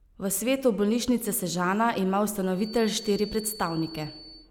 V svetu Bolnišnice Sežana ima ustanovitelj štiri predstavnike.